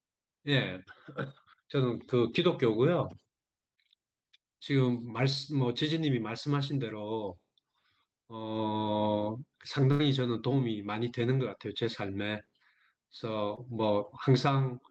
예. 저는 그 기독교고요. 지금 말씀, 뭐, 지지님이 말씀하신 대로, 어, 상당히 저는 도움이 많이 되는 것 같아요. 제 삶에. 그래서 뭐, 항상,